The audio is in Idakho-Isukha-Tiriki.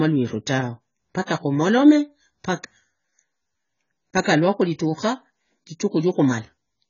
lweru tawe, paka khumulome, paka lwalitakha ridhira ria khamala